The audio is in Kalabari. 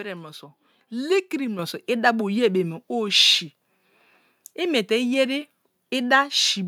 piri munoso likiri munoso i da be oyei be yeme osi imiete iyeri i da si